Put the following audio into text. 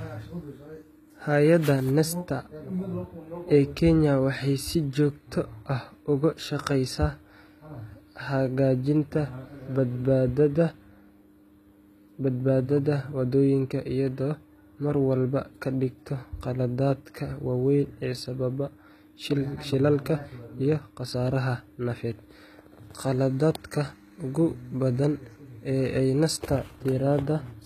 Hay’adda NTSA National Transport and Safety Authority ee Kenya waxay si joogto ah uga shaqeysaa hagaajinta badbaadada waddooyinka iyadoo marwalba ka digta qaladaadka waaweyn ee sababa shilalka iyo khasaaraha nafeed. Qaladaadka ugu badan ee ay NTSAda diiradda